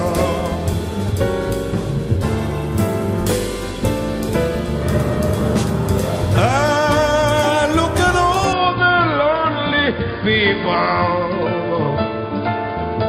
people.